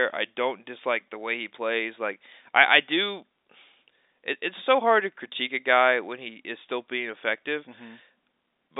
I don't dislike the way he plays. Like I, I do it, it's so hard to critique a guy when he is still being effective. Mm-hmm.